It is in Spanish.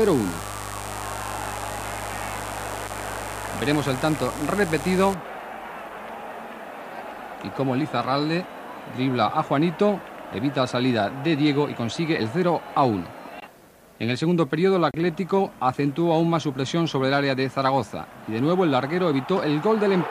0-1. Veremos el tanto repetido y cómo Lizarralde dribla a Juanito, evita la salida de Diego y consigue el 0 1. En el segundo periodo el Atlético acentuó aún más su presión sobre el área de Zaragoza y de nuevo el larguero evitó el gol del